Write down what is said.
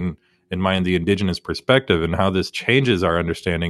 in in mind the indigenous perspective and how this changes our understanding